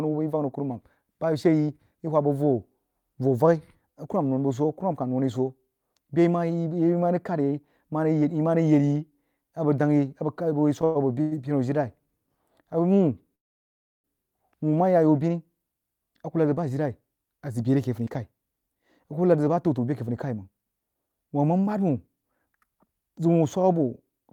kurumem bəg shee yi whah nəng bəg voh voh vaghi a kurumen nu bəg soo kuruman kah nou yi soo bən a yi mah rig kahd a yai yi mah rig yed a bəg dang yi a bəg ho yi swag abo pinu ajilai a wuh wuh mah yah ayan bini a kuh lahd zəg buh ajilai zəg bəa re ake fəni-khai a kuh kəg lahd zəg bah atəu-təu bəa re keh funi-ghai mang wah mah mahd uhuh zəg uhuh ʒweg abo